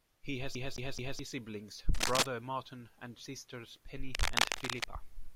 He has siblings, brother Martyn and sisters Penny and Philippa.